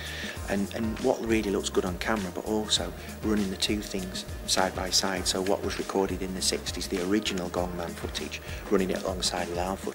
and, and what really looks good on camera, but also running the two things side by side. So what was recorded in the 60s, the original gong man footage, running it alongside with our